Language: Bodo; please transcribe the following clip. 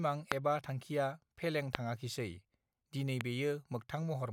एबा थांखिया फेलें थाडाखिसै दिनै बेयो मोगथां महर